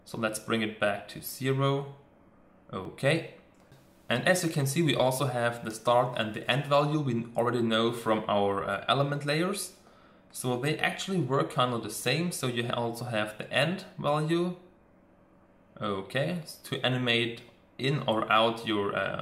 So let's bring it back to zero. Okay. And as you can see, we also have the start and the end value we already know from our uh, element layers. So they actually work kind of the same. So you also have the end value. Okay, to animate in or out your uh,